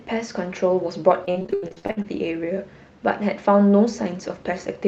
pest control was brought in to inspect the area but had found no signs of pest